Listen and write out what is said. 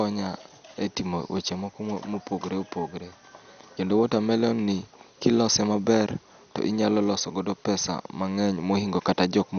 e timo weche moko mopogore opogre. Kendo watermelon ni kilose maber, to inyalo loso godo pesa mang'eny mohingo kata jok